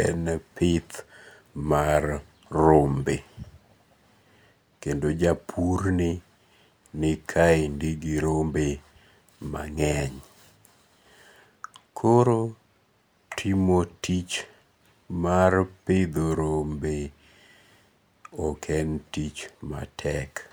en pith mar rombe, kendo ja purni nikaendi gi rombe mange'ny, koro timo tich mar pitho rombe ok en tich matek,